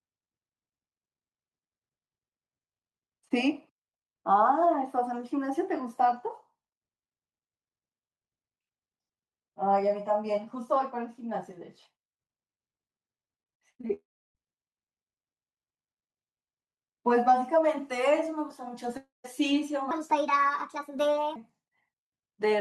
¿Sí? Ah, ¿estás en el gimnasio? ¿Te gusta harto? Ay, a mí también. Justo voy para el gimnasio, de hecho. Sí. Pues básicamente eso, me gusta mucho hacer ejercicio, me gusta ir a, a clases de, de